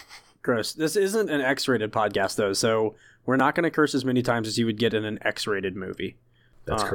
gross. This isn't an X rated podcast, though. So we're not going to curse as many times as you would get in an X rated movie. That's um,